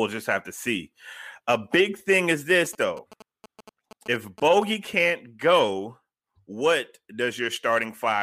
just have to see. A big thing is this though. If Bogey can't go, what does your starting five